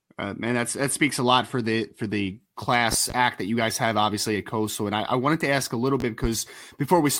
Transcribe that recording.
uh, that's that speaks a lot for the for the class act that you guys have obviously at coastal and I, I wanted to ask a little bit because before we